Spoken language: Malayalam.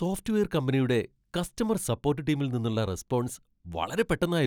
സോഫ്റ്റ്വെയർ കമ്പനിയുടെ കസ്റ്റമർ സപ്പോട്ട് ടീമിൽ നിന്നുള്ള റെസ്പോൺസ് വളരെ പെട്ടന്നായിരുന്നു!